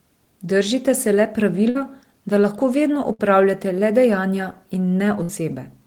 Držite se le pravila, da lahko vedno opravljate le dejanja in ne osebe.